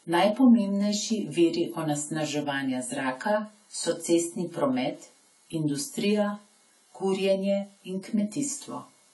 Najpomembnejši viri onesnaževanja zraka so cestni promet, industrija, kurjenje in kmetijstvo.